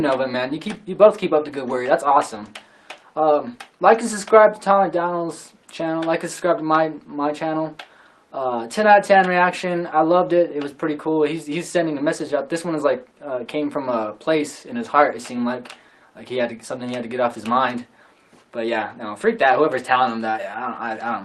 Nova man. You keep you both keep up the good work. That's awesome. Um, like and subscribe to Tom Macdonald's channel. Like and subscribe to my my channel. Uh, 10 out of 10 reaction. I loved it. It was pretty cool. He's he's sending a message out. This one is like uh, came from a place in his heart. It seemed like like he had to, something he had to get off his mind. But yeah, no, freak that. Whoever's telling him that, yeah, I don't, I, I, don't,